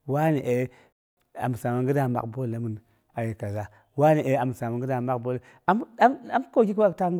wani? eh, am sam ko ghida mak bola min aye kaza. Wani em, am sama ghida mak bol, am kei dop